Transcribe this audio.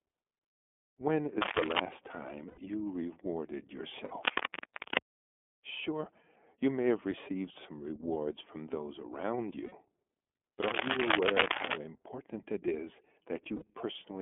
When is the last time you rewarded yourself? Sure, you may have received some rewards from those around you, but are you aware of how important it is that you personally